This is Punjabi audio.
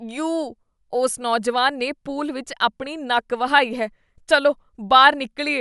ਯੂ! ਉਸ ਨੌਜਵਾਨ ਨੇ ਪੂਲ ਵਿੱਚ ਆਪਣੀ ਨੱਕ ਵਹਾਈ ਹੈ। ਚੱਲੋਬਾਹਰ ਨਿਕਲੀਏ।